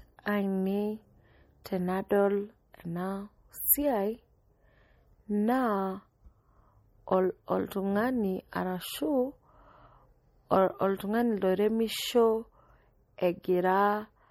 aineei tanadol enasia na oltungani arashu oltungani oremisho egira